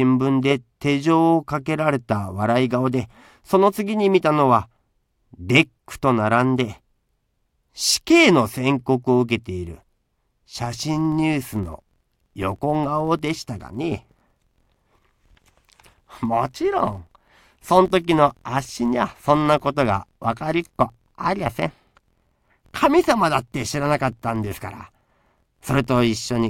新聞で手錠をかけられた笑い顔で、その次に見たのは、デックと並んで、死刑の宣告を受けている写真ニュースの横顔でしたがね。もちろん、そん時のあっしにゃそんなことが分かりっこありゃせん。神様だって知らなかったんですから。それと一緒に